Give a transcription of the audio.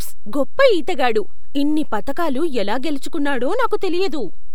గొప్ప ఈతగాడు. ఇన్ని పతకాలు ఎలా గెలుచుకున్నాడో నాకు తెలియదు!